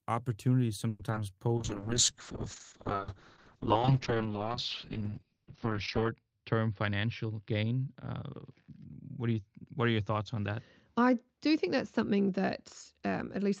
opportunities sometimes pose a risk of uh, long term loss in for a short term financial gain? Uh, what, do you, what are your thoughts on that? I do think that's something that um, at least